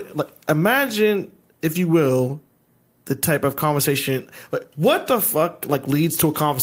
what, like, imagine if you will, the type of conversation. Like, what the fuck like leads to a conversation